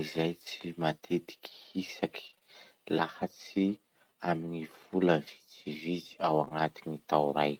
zay tsy matetiky hisaky laha tsy amy vola vitsivitsy ao agnatin'ny tao raiky?